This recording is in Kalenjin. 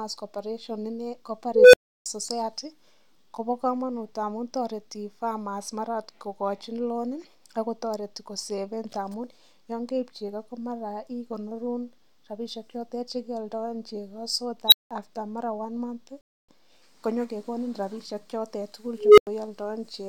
cooperations cooperative society' kobokomonut ndamun toreti farmers mara ot kokochi loan akotoreti koseven ndamun yongeip cheko komara kekonur rapisiek chotet chekealdoen cheko[cs so that after mara one month konyokekoni rapisiek chote tugul chekoialdoen cheko